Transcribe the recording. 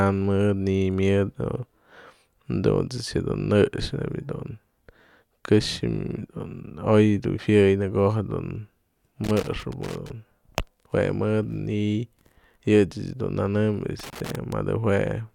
ka'an mëdë ni'iy mëdë dunt's dun një'ëx nebya dun këxë dun oy ya'awëy në ko'o dun jë'ëxëp jue mëdë ni'iy yë ech dun nëdnëm este mëdë jue